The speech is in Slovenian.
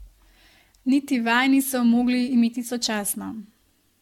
Niti vaj niso mogli imeti sočasno.